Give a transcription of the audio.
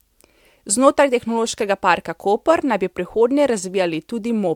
Znotraj Tehnološkega parka Koper naj bi v prihodnje razvijali tudi